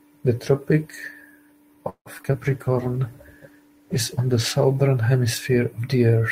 The Tropic of Capricorn is on the Southern Hemisphere of the earth.